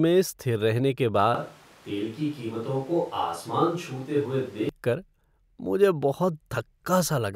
में स्थिर रहने के बाद तेल की कीमतों को आसमान छूते हुए देख कर मुझे बहुत धक्का सा लगा।